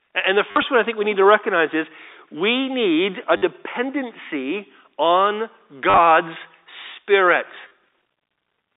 And the first one I think we need to recognize is we need a dependency on God's Spirit.